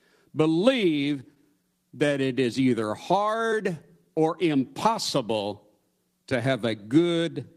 believe that it is either hard or impossible to have a good,